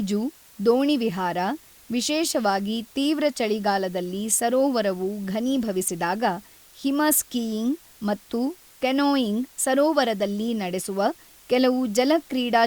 ಈಜು, ದೋಣಿ ವಿಹಾರ, ವಿಶೇಷವಾಗಿ ತೀವ್ರ ಚಳಿಗಾಲದಲ್ಲಿ ಸರೋವರವು ಘನೀಭವಿಸಿದಾಗ ಹಿಮ ಸ್ಕೀಯಿಂಗ್ ಮತ್ತು ಕೆನೋಯಿಂಗ್ ಸರೋವರದಲ್ಲಿ ನಡೆಸುವ ಕೆಲವು ಜಲ ಕ್ರೀಡಾ